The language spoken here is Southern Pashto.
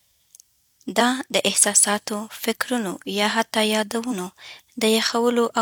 دا د احساساتو، فکرونو، یا حتی یادونو د یخولو او